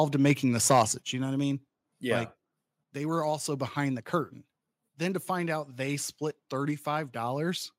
in making the sausage. You know what I mean? Yeah. Like they were also behind the curtain. Then to find out they split thirty five dollars